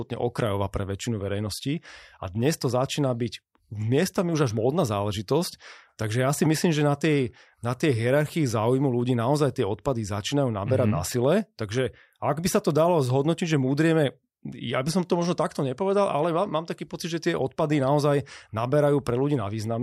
okrajová pre väčšinu verejnosti a dnes to začína byť miestami už až módna záležitosť, takže ja si myslím, že na tej, na tej hierarchii záujmu ľudí naozaj tie odpady začínajú naberať mm-hmm. na sile, takže ak by sa to dalo zhodnotiť, že múdrieme ja by som to možno takto nepovedal, ale mám taký pocit, že tie odpady naozaj naberajú pre ľudí na význame